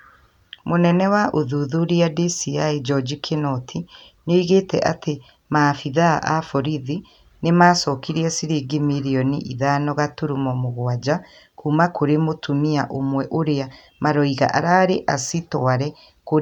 Munene wa uthuthuria (DCĩ) Njonji Kinoti niaugĩte ati maabithaa a borithi nimacokirie ciringi mirioni ithano gaturumo mũgwanja kuuma kuri mutumia umwe uria marauga ararĩ acitware kuri